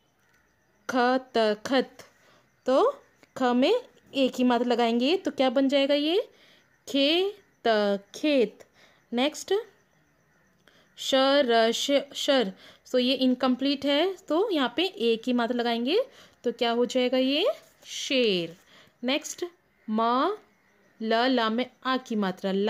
खत खत तो ख में एक ही मात्रा लगाएंगे तो क्या बन जाएगा ये खे त खेत नेक्स्ट शर शर सो तो ये इनकम्प्लीट है तो यहाँ पे एक ही मात्रा लगाएंगे तो क्या हो जाएगा ये शेर नेक्स्ट म ल ला में आ की मात्रा ला